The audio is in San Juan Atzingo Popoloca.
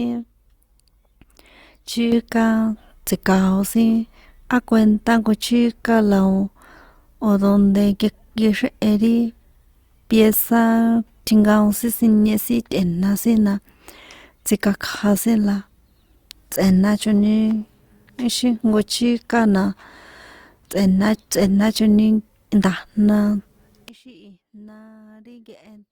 sin chika tsji̱kao̱ sin á kuentá jnko chika la o̱ o̱ donde nke nkexéhe ri pieza tjinkaon sin sinie sin tꞌe̱na sin na tsji̱kakja sin la tsꞌe̱nachoni ixi jnko chika na tsꞌe̱na tsꞌe̱nachoni nda̱jna